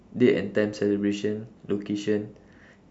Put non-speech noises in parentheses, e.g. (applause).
date and time celebration location (breath)